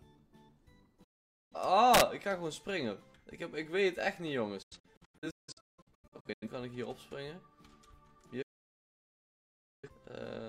Ah, ik ga gewoon springen. Ik, heb, ik weet het echt niet, jongens. Dit is... Oké, nu kan ik hier opspringen. Hier Eh,